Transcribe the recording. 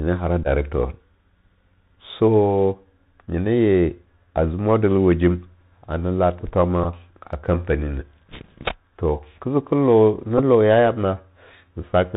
nyina hara Director wa so nyinaye azi modelin wajim ar na lar thethauna a company ne, to ne ze ne to yayamna, na saka